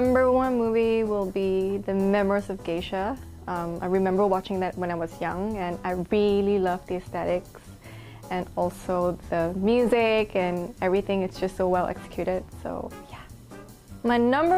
number one movie will be The Memories of Geisha. Um, I remember watching that when I was young and I really love the aesthetics and also the music and everything. It's just so well executed. So yeah. My number